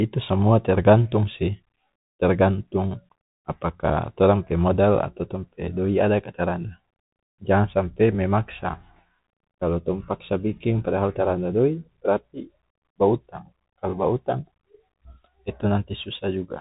itu samua tergantung sih tergantung apakah torang pe modal atau tong pe doi ada ka tarada jang sampe memaksa kalu tong paksa biking padahal tarada doi brarti bautang kalu bautang itu nanti susah juga